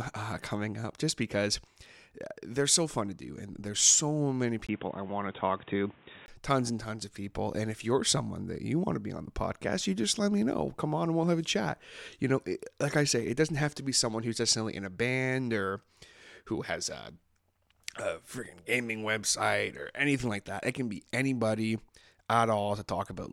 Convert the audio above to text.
uh, coming up just because uh, they're so fun to do and there's so many people I want to talk to, tons and tons of people. And if you're someone that you want to be on the podcast, you just let me know. Come on and we'll have a chat. You know, it, like I say, it doesn't have to be someone who's necessarily in a band or who has a uh, a freaking gaming website or anything like that. It can be anybody at all to talk about